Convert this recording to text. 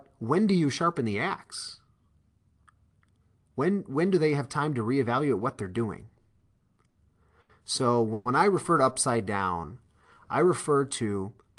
when do you sharpen the axe? When, when do they have time to reevaluate what they're doing? So when I refer to upside down, I refer to